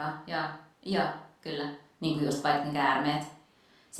joo, joo, kyllä. Niin kuin just vaikka ne käärmeet. Siellä